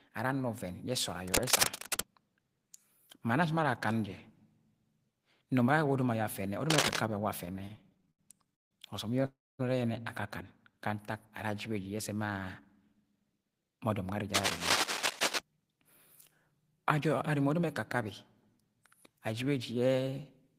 ara ana ọvẹn ye sọọd ayo ẹsang, ma na asọm ara akon jẹ nọ ma ara awa ọdọm ayọ afẹnẹ ọdọm ẹkakabi awa afẹnẹ ọsọm uyẹnẹ ure akakan ga ntak ara aji beji yẹ ẹssẹ ma, ma ọdọm nwẹ are jẹ ara areme areme ọdọm ekakabi aji beji yẹ